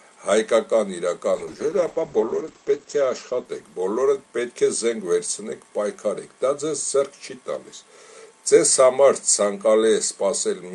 հայկական իրական ուժերը, ապա բոլորդ պետք է աշխատեք, բոլորդ պետք է զենք վերցնեք, պայքարեք։ Դա ձեզ ցերկ չի տալիս։ Ձեզ համար ցանկալի է սпасել